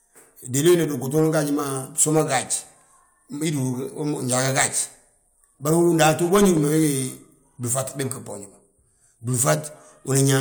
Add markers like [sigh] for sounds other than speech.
Diliin we du gutun gaaji ma bsu ma gaaji, mbi du njaaga gaaj. Bari wo daatu [unintelligible] blúfat bee bgi bboonji ma. Blúfat unan yaa